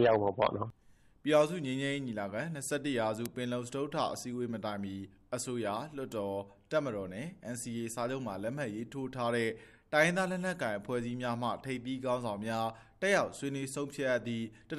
ရအောင်ပေါ့နော်ပြည်အောင်စုငြိမ်းချမ်းရေးညီလာခံ21ရာစုပင်လုံစတုထအစည်းအဝေးမတိုင်မီအစိုးရလွှတ်တော်တက်မတော်နဲ့ NCA စာချုပ်မှာလက်မှတ်ရေးထိုးထားတဲ့တိုင်းသားလက်နက်ကိုင်အဖွဲ့အစည်းများမှထိပ်ပြီးကောင်းဆောင်များတက်ရောက်ဆွေးနွေးဆုံးဖြတ်အပ်သည့်တ